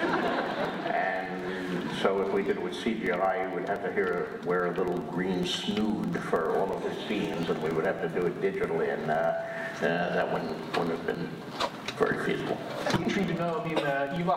And so if we did it with CGI, we would have to here wear a little green snood for all of his scenes, and we would have to do it digitally, and uh, uh, that wouldn't, wouldn't have been very feasible. I'm intrigued to know, I mean, uh, you've